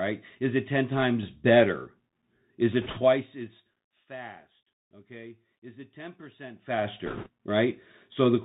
right. Is it 10 times better? Is it twice as fast? Okay. Is it 10% faster? Right. So the